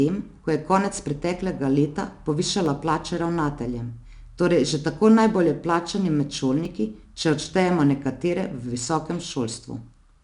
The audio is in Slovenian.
tem, ko je konec preteklega leta povišala plače ravnateljem, torej že tako najbolje plačanim med šolniki, če odštejemo nekatere v visokem šolstvu.